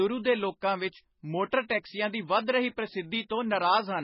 ਦੇ ਲੋਕਾਂ ਵਿੱਚ ਮੋਟਰ ਟੈਕਸੀਆਂ ਦੀ ਵੱਧ ਰਹੀ ਪ੍ਰਸਿੱਧੀ ਤੋਂ ਨਾਰਾਜ਼